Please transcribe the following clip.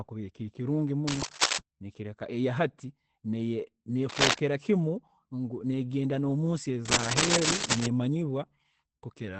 kyakubaire kiri kilungi muno nikireka eyahati neye nefwokera kimu negenda nomunsi ezaaheeru nemanyibwa kukira